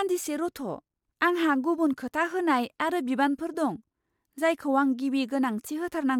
दान्दिसे रथ', आंहा गुबुन खोथा होनाय आरो बिबानफोर दं, जायखौ आं गिबि गोनांथि होथारनांगौ!